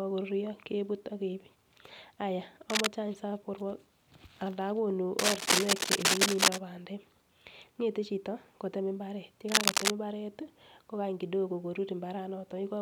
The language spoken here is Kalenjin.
kakorurio kebut akebir ayah amoche any saborwok alan akonu olekimindo bandek, ng'ete chito ketem mbaret yekakotem mbaret kokany kidogo korur mbaranoto,